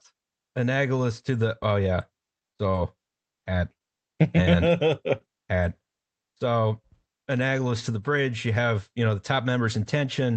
Analogous to the oh yeah, so hat and hat. So analogous to the bridge. You have, you know, the top members in tension,